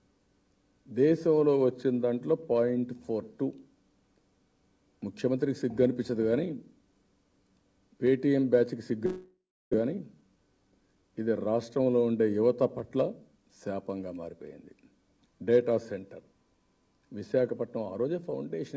దేశంలో వచ్చిన దాంట్లో పాయింట్ ఫోర్ టూ ముఖ్యమంత్రికి సిగ్గు అనిపించదు కానీ పేటీఎం బ్యాచ్కి సిగ్గు కానీ ఇది రాష్ట్రంలో ఉండే యువత పట్ల శాపంగా మారిపోయింది డేటా సెంటర్ విశాఖపట్నం ఆ రోజే ఫౌండేషన్